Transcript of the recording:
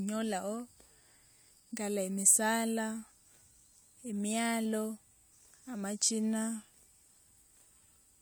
khufinyolawo ngale misala, emialo, amachina